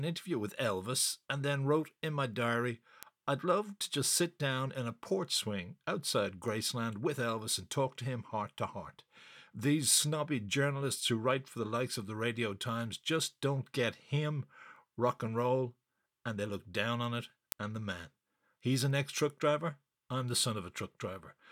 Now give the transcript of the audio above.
interview with Elvis and then wrote in my diary, I'd love to just sit down in a porch swing outside Graceland with Elvis and talk to him heart to heart. These snobby journalists who write for the likes of the Radio Times just don't get him, rock and roll, and they look down on it and the man. He's an ex truck driver. I'm the son of a truck driver.